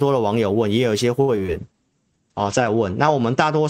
多的网友问，也有一些会员哦在问。那我们大多